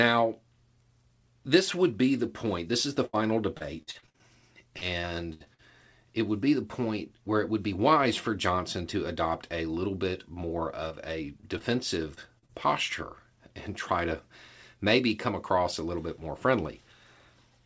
Now, this would be the point. This is the final debate. And it would be the point where it would be wise for Johnson to adopt a little bit more of a defensive posture and try to maybe come across a little bit more friendly.